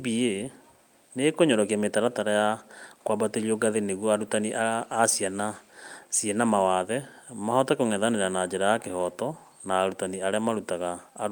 CBA nĩ ĩk ũnyorokia mĩtaratara ya k ũambatĩrio ngathĩ nĩguo arutani a ciana ciĩ na mawathe mahote k ũngethanĩra na njĩra ya kĩhoto na arutani arĩa marutaga